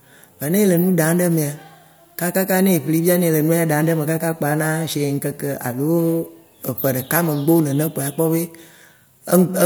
voa ne ele nu ɖam ɖe mea kakaka, ne eƒli fia ne ele nua ɖam ɖe me kakaka kpoa na sie ŋkeke alo eƒe ɖeka megbewo kpoa akpɔ be